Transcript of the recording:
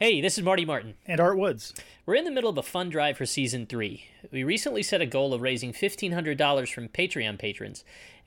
Hey, this is Marty Martin. And Art Woods. We're in the middle of a fun drive for season three. We recently set a goal of raising $1,500 from Patreon patrons,